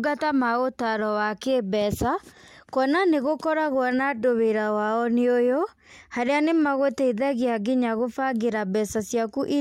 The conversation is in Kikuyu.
ma ũtaro wa kĩ mbeca, kuona nĩgũkoragwo na andũ wĩra wao nĩ ũyũ, harĩa nĩmagũteithagia nginya gũbangĩra mbeca ciaku